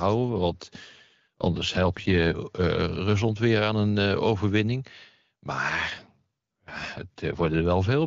houden. Want anders help je eh, Rusland weer aan een eh, overwinning. Maar ja, het worden er wel veel op